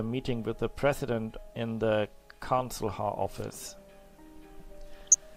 meeting with the president in the council office.